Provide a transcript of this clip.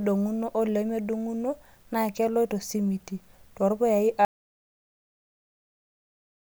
ooidong'uno oolemeidong'uno naa kelooy tosimiti, toorpuyai